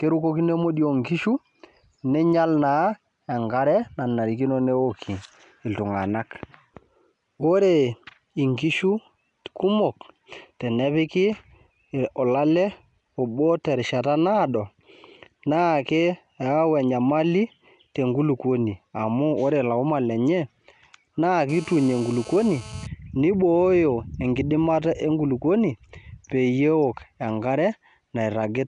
kerukoki ina modioo onkishu, neinyal naa enkare nenarikino neoli iltunganak. Ore inkishu kumok tenepiki olale obo te rishata naodo naa keyau enyamali te nkuluponi amu ore ilo uma lenye naa keituny enkuluponi, neiboooyo enkidimata enkuluponi peyie eok enkare nairagita